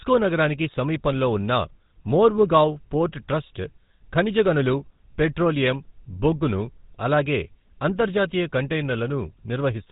నగరానికి సమీపంలో ఉన్న మోర్ముగావ్ పోర్ట్ ట్రస్ట్ ఖనిజ గనులు, పెట్రోలియం, బొగ్గును అలాగే అంతర్జాతీయ కంటైనర్లను నిర్వహిస్తుంది.